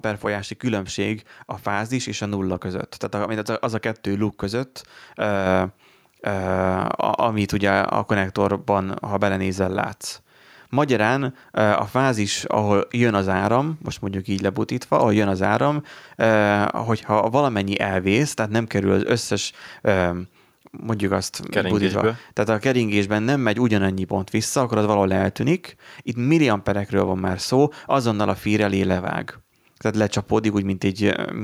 amperfolyási különbség a fázis és a nulla között. Tehát az a kettő luk között, ö, ö, amit ugye a konnektorban, ha belenézel, látsz. Magyarán a fázis, ahol jön az áram, most mondjuk így lebutítva, ahol jön az áram, hogyha valamennyi elvész, tehát nem kerül az összes mondjuk azt budítva. Tehát a keringésben nem megy ugyanannyi pont vissza, akkor az valahol eltűnik. Itt milliamperekről van már szó, azonnal a fír elé levág. Tehát lecsapódik, úgy, mint, egy,